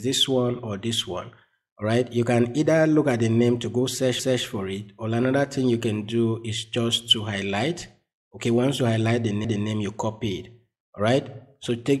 this one or this one. All right, you can either look at the name to go search for it, or another thing you can do is just to highlight okay once you highlight the name you copy it all right so take